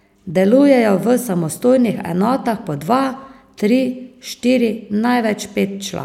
Delujejo v samostojnih enotah po dva, tri, štiri, največ pet